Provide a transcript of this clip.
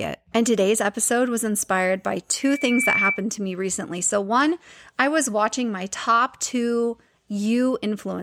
get. And today's episode was inspired by two things that happened to me recently. So, one, I was watching my top two you